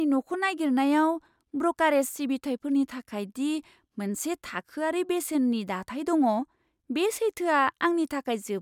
न'खौ नागिरनायाव ब्रकारेज सिबिथाइफोरनि थाखाय दि मोनसे थाखोआरि बेसेननि दाथाइ दङ, बे सैथोआ आंनि थाखाय